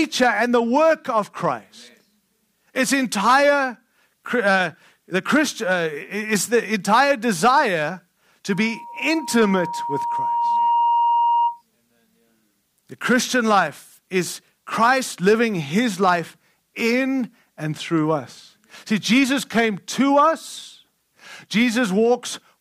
and the work of Christ. It's entire uh, the Christ, uh, it's the entire desire to be intimate with Christ. The Christian life is Christ living his life in and through us. See, Jesus came to us, Jesus walks